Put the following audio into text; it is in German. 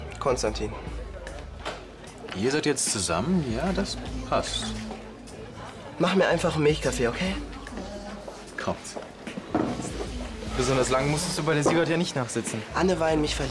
Konstantin. Ihr seid jetzt zusammen? Ja, das passt. Mach mir einfach einen Milchkaffee, okay? Kommt. Besonders lang musstest du bei der Sigurd ja nicht nachsitzen. Anne war in mich